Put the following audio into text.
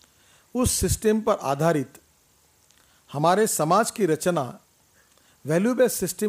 उस सिस्टम पर आधारित हमारे समाज की रचना वैल्यू बेस्ड सिस्टम